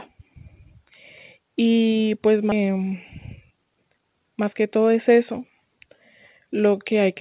Y pues em, más que todo es eso lo que hay que